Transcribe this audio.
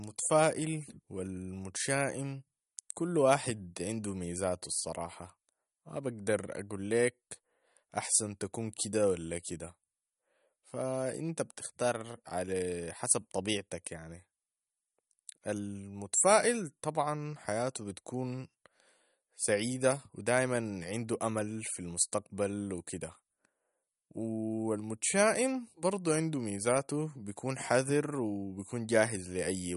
المتفائل و المتشائم كل واحد عندو ميزاته، الصراحة، ما بقدر أقول ليك أحسن تكون كده ولا كده، فإنت بتختار على حسب طبيعتك يعني، المتفائل طبعاً حياتو بتكون سعيدة و دايماً عندو أمل في المستقبل و كده و المتشائم برضو عندو ميزاتو، بيكون حذر و بيكون جاهز لأي